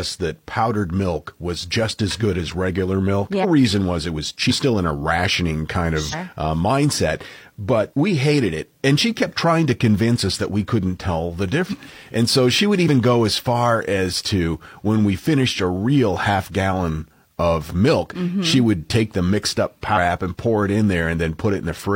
us that powdered milk was just as good as regular milk. reason was it was cheaper, was still in a rationing kind of uh, sure. uh, uh, mindset. But we hated it. And she kept trying to convince us that we couldn't tell the difference. and so she would even go as far as to when we finished a real half gallon of milk, mm-hmm. she would take the mixed up crap and pour it in there and then put it in the